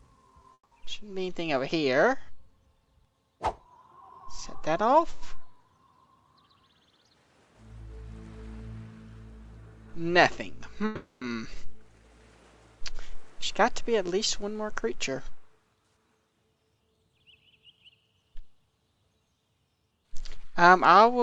anything over here. Set that off. Nothing. Hmm. There's got to be at least one more creature. Um, I will